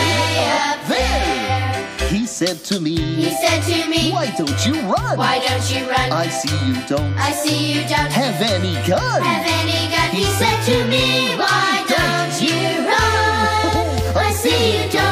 said to me, He said to me, Why don't you run? Why don't you run? I see you don't. I see you don't. Have any gun? Have any gun? He, he said to me, Why don't you run? I see you